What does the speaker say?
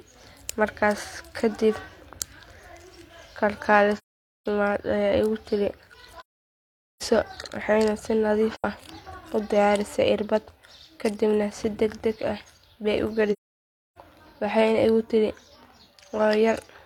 markaas kadib kalkaaliso caafimaad ayaa igu tiri fadhiiso waxayna si nadiif ah u diyaarisay irbadda kadibna si degdeg ah bay u gelisay waxayna igu tidhi wax